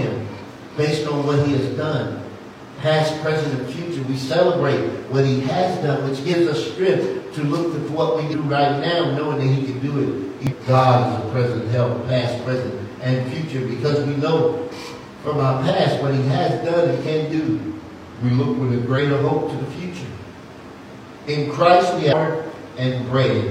him based on what he has done, past, present, and future. We celebrate what he has done, which gives us strength to look for what we do right now, knowing that he can do it God is a present help, past, present, and future, because we know from our past what he has done and can do. We look with a greater hope to the future. In Christ we water and bread